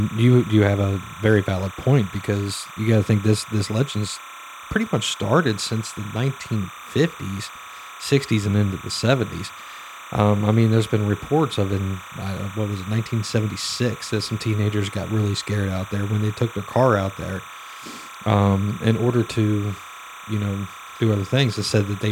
you you have a very valid point because you got to think this this legend's pretty much started since the 1950s, 60s and into the 70s. Um, I mean, there's been reports of in uh, what was it, 1976, that some teenagers got really scared out there when they took their car out there um, in order to, you know, do other things. It said that they